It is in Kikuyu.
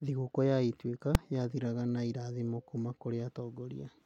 Thigũkũ ya Ituĩka yathiraga na irathimo kuuma kũrĩ atongoria.